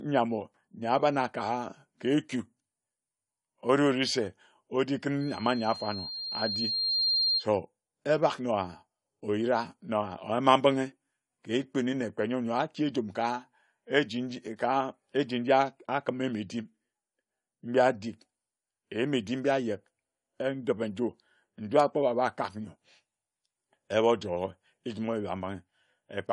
nyamo nyi abana ka ke etid ore ore se ojikun nyam anyi afarnor adi so ebok na na oyira na oyama mbinghe ke ekpini nne kpe nyor nyor achi njum ka eji nji ka eji njia akime medim njia adig eyim edim mbi ayek yin ndipe-nju, nor akporba aba kak nyor ebor joer ejume owega mbinghe ekpa